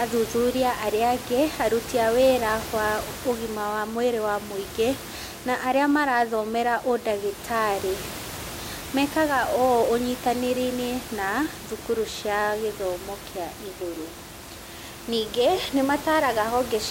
athuthuria arĩa angĩ, aruti a wĩra wa ũgima wa mwĩrĩ wa mũingĩ, na arĩa marathomera ũndagĩtarĩ. Mekaga ũũ ũnyitanĩri-inĩ na na thukuru cia gĩthomo kĩa igũrũ. Ningĩ nĩ mataraga honge